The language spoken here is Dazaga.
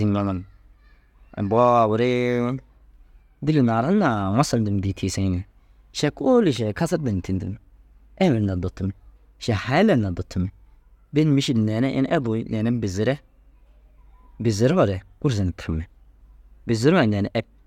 ñeŋi ni. Boo awirii dîlli naaran na masal ndum dîi tiisig ni. Še kôoli še kasardi na tîndimmi, ebun na dutummi, še hayilan na dutummi. Bini mîšil neere ini ebuu geem bizire, biziroore gursa na tammi biziroo inda unnu eb.